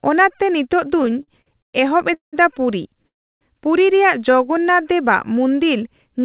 ᱚᱱᱟᱛᱮ ᱱᱤᱛᱳᱝ ᱫᱩᱧ ᱮᱦᱚᱵ ᱮᱫᱟ ᱯᱩᱨᱤ᱾ ᱯᱩᱨᱤ ᱨᱮᱭᱟᱜ ᱡᱚᱜᱚᱱᱱᱟᱛᱷ ᱫᱮᱵ ᱟᱜ ᱢᱚᱱᱫᱤᱞ